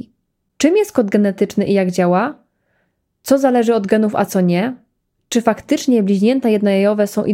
Czym jest kod genetyczny i jak działa? Co zależy od genów, a co nie? Czy faktycznie bliźnięta jednojajowe są